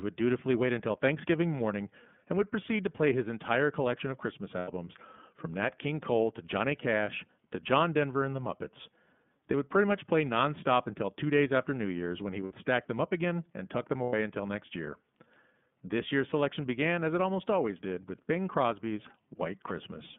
would dutifully wait until Thanksgiving morning and would proceed to play his entire collection of Christmas albums, from Nat King Cole to Johnny Cash to John Denver and the Muppets. They would pretty much play nonstop until two days after New Year's when he would stack them up again and tuck them away until next year. This year's selection began, as it almost always did, with Bing Crosby's White Christmas.